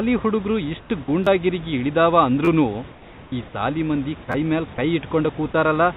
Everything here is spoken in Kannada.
ಹುಡುಗ್ರು ಇಷ್ಟ್ ಗೂಂಡಾಗಿರಿಗಿ ಇಳದಾವ ಅಂದ್ರನೂ ಈ ಸಾಲಿಮಂದಿ ಕೈಮ್ಯಾಲ್ ಕೈಇಟ್ಕೊಂಡ ಕೂತಾರಲ..